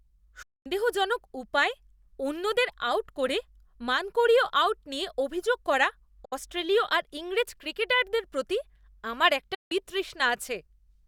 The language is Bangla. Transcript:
সন্দেহজনক উপায়ে অন্যদের আউট করে মানকড়ীয় আউট নিয়ে অভিযোগ করা অস্ট্রেলীয় আর ইংরেজ ক্রিকেটারদের প্রতি আমার একটা বিতৃষ্ণা আছে।